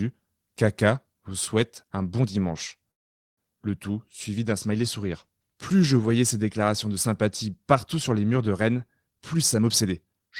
caca vous souhaite un bon dimanche. Le tout suivi d'un smiley sourire. Plus je voyais ces déclarations de sympathie partout sur les murs de Rennes, plus ça m'obsédait. Je